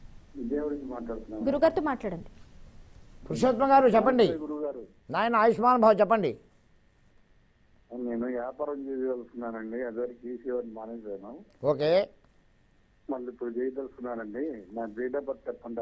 గురుగారితో మాట్లాడండి పురుషోత్తమ గారు చెప్పండి నాయన ఆయుష్మాన్ భావ్ చెప్పండి నేను వ్యాపారం చేయవలసినానండి అదే చేసేవాడిని మానేశాను ఓకే మళ్ళీ ఇప్పుడు చేయదలుచుకున్నానండి నా డేట్ ఆఫ్ బర్త్ చెప్పంటారండి